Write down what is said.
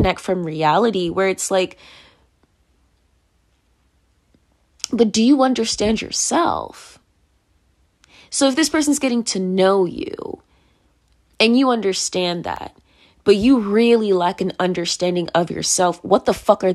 from reality where it's like, but do you understand yourself? So if this person's getting to know you and you understand that, but you really lack an understanding of yourself, what the fuck are